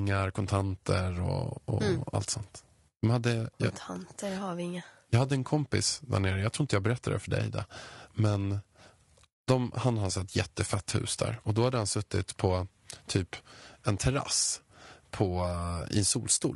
kontanter och, och mm. allt sånt. hade, kontanter jag, har vi inga. Jag hade en kompis där nere, jag tror inte jag berättade det för dig. Där, men de, han har ett jättefett hus där och då hade han suttit på typ en terrass eh, i en solstol.